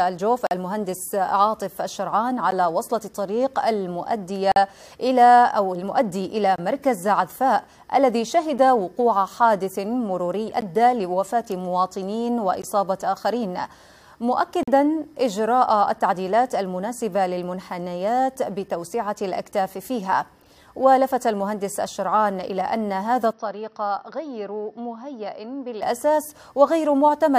الجوف المهندس عاطف الشرعان على وصلة الطريق المؤدية إلى أو المؤدي إلى مركز عذفاء الذي شهد وقوع حادث مروري أدى لوفاة مواطنين وإصابة آخرين مؤكدا إجراء التعديلات المناسبة للمنحنيات بتوسعة الأكتاف فيها ولفت المهندس الشرعان إلى أن هذا الطريق غير مهيأ بالأساس وغير معتمد